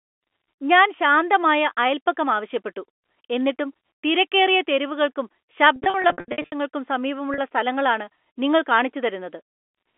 ഞാൻ ശാന്തമായ അയൽപക്കം ആവശ്യപ്പെട്ടു, എന്നിട്ടും തിരക്കേറിയ തെരുവുകൾക്കും ശബ്ദമുള്ള പ്രദേശങ്ങൾക്കും സമീപമുള്ള സ്ഥലങ്ങളാണ് നിങ്ങള്‍ കാണിച്ചുതരുന്നത്.